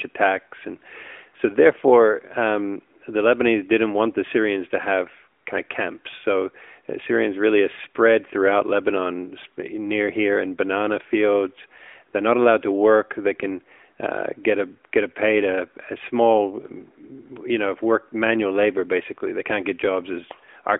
attacks. And so, therefore, um, the Lebanese didn't want the Syrians to have kind of camps. So, uh, Syrians really are spread throughout Lebanon, near here in banana fields. They're not allowed to work. They can. Uh, get a get a paid a, a small you know work manual labor basically they can't get jobs as